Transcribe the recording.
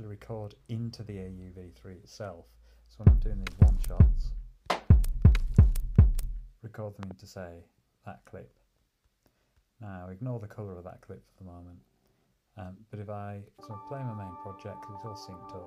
record into the AUV3 itself so when I'm doing these one shots, record them into say that clip. Now ignore the colour of that clip for the moment. Um, but if I so I play my main project, it's all synced up.